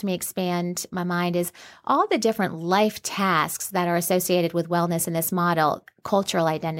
me expand my mind is all the different life tasks that are associated with wellness in this model cultural identity,